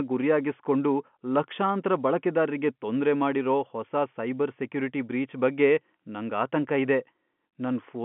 ಗುರಿಯಾಗಿಸ್ಕೊಂಡು ಲಕ್ಷಾಂತ್ರ ಬಳಕೆದಾರ್ರಿಗೆ ತೊಂದ್ರೆ ಮಾಡಿರೋ ಹೊಸ ಸೈಬರ್ ಸೆಕ್ಯುರಿಟಿ ಬ್ರೀಚ್ ಬಗ್ಗೆ ನಂಗ್ ಆತಂಕ ಇದೆ.. ನನ್ ಫೋನ್